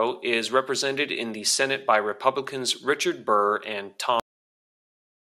is represented in the Senate by Republicans Richard Burr and Thom